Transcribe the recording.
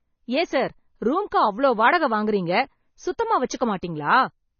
ஏன் சார் ரூம்க்கு அவ்ளோ வாடக வாங்கறீங்க... சுத்தமா வச்சுக்க மாட்டீங்களா ?